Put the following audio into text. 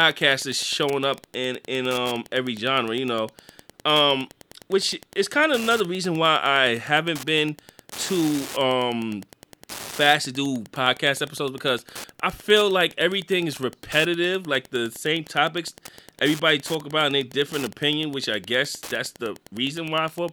Podcast is showing up in in um every genre, you know, um, which is kind of another reason why I haven't been too um fast to do podcast episodes because I feel like everything is repetitive, like the same topics everybody talk about and they different opinion, which I guess that's the reason why for a